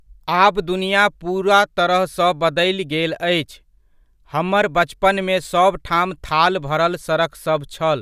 आब दुनिया पूरा तरह सँ बदल गेल अछि। हमर बचपनमे सब ठाम थाल भरल सड़कसभ छल।